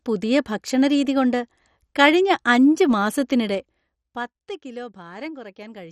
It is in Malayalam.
പുതിയ ഭക്ഷണരീതി കൊണ്ട് കഴിഞ്ഞ അഞ്ച് മാസത്തിനിടെ പത്ത് കിലോ ഭാരം കുറയ്ക്കാൻ കഴിഞ്ഞു.